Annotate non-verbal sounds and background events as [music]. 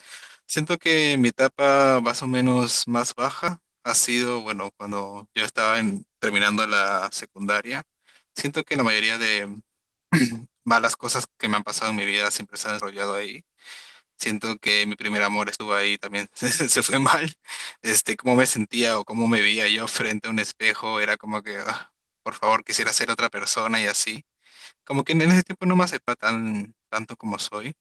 Siento que mi etapa más o menos más baja ha sido, bueno, cuando yo estaba en- terminando la secundaria. Siento que la mayoría de malas cosas que me han pasado en mi vida siempre se han desarrollado ahí. Siento que mi primer amor estuvo ahí también, [laughs] se se fue mal. Este, cómo me sentía o cómo me veía yo frente a un espejo, era como que, "Ah, por favor, quisiera ser otra persona y así. Como que en ese tiempo no me aceptaba tan, tanto como soy,